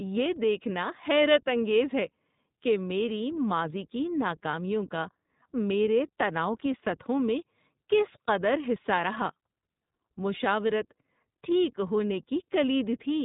یہ دیکھنا حیرت انگیز ہے کہ میری ماضی کی ناکامیوں کا میرے تناؤ کی سطحوں میں کس قدر حصہ رہا۔ مشاورت ٹھیک ہونے کی کلید تھی۔